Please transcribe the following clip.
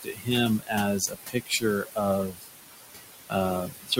at him as a picture of uh, sort